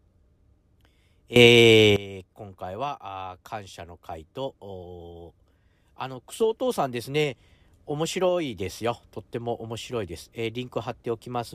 えー、今回は、あ感謝の会と、あの、クソお父さんですね、面白いですよ。とっても面白いです。えー、リンク貼っておきます